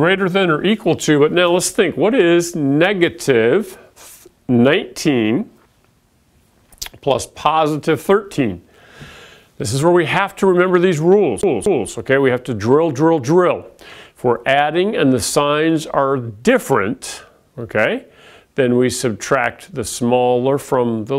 greater than or equal to, but now let's think, what is negative 19 plus positive 13? This is where we have to remember these rules, okay? We have to drill, drill, drill. If we're adding and the signs are different, okay? Then we subtract the smaller from the